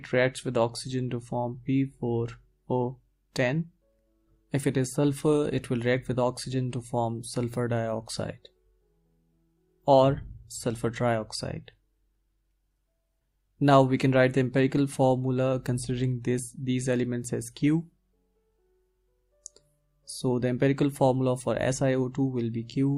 reacts with oxygen to form P4O10. If it is sulfur, it will react with oxygen to form sulfur dioxide or sulfur trioxide. Now we can write the empirical formula considering this these elements as Q. So the empirical formula for SiO2 will be